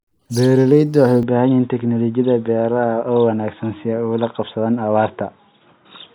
Beeralaydu waxay u baahan yihiin teknoolajiyada beeraha oo wanaagsan si ay ula qabsadaan abaarta.